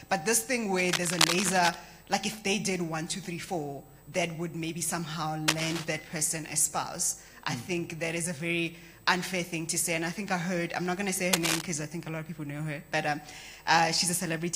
but this thing where there's a laser like if they did one two three four that would maybe somehow land that person a spouse i mm. think that is a very unfair thing to say and i think i heard i'm not going to say her name because i think a lot of people know her but um, uh, she's a celebrity